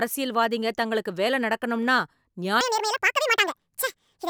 அரசியல்வாதிங்க தங்களுக்கு வேலை நடக்கணும்னா நியாயம், நேர்மை எல்லாம் பார்க்கவே மாட்டாங்க, ச்சே இத